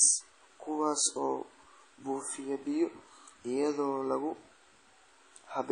kuwaas oo buufiya biyo iyadoo lagu